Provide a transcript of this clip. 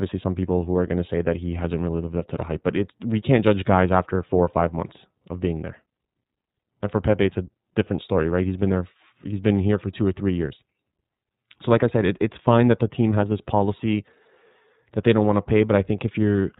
obviously some people who are going to say that he hasn't really lived up to the hype. But it's we can't judge guys after four or five months of being there. And for Pepe, it's a different story, right? He's been there, he's been here for two or three years. So, like I said, it, it's fine that the team has this policy that they don't want to pay, but I think if you're,